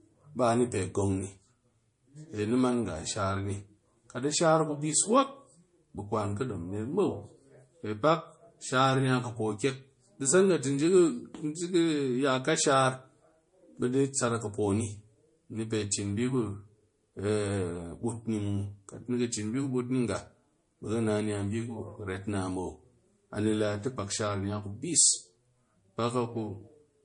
bi man nga pe ngong ni pe ni maan nga a shar ni. Kat shar kubis be kwan kɨ dom ni muw pe pak shar ni ka poo kek di sat nga nji ki ya ka shar bi ɗi be di sat a ka poo ni kat ni kɨ cin bi ku dighn but ni nga bi dɨ ret naa muw, a ni le a tɨ pak shar ni a kubis.